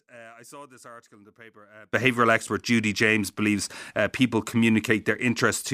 uh, I saw this article in the paper. Uh, behavioral expert Judy James believes uh, people communicate their interests